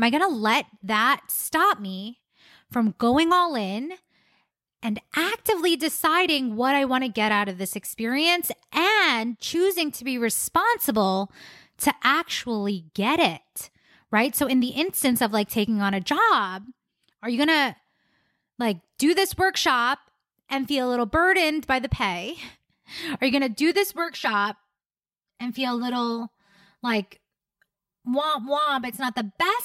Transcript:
I going to let that stop me from going all in and actively deciding what I want to get out of this experience and choosing to be responsible to actually get it. Right. So, in the instance of like taking on a job, are you going to like do this workshop and feel a little burdened by the pay? Are you going to do this workshop and feel a little like womp womp? It's not the